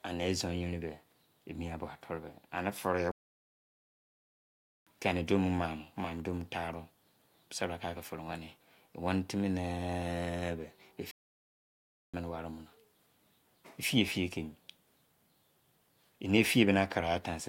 ene me izon yenia beh eni pa-foru, fere thone doma, misi bra tce fene wene, wene timi ne wene ware mune, fiye fiye tce emi, eni fiye sai tcare times